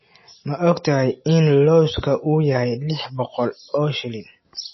Ma ogtahay in lawska uu yahay lix boqol oo shilin?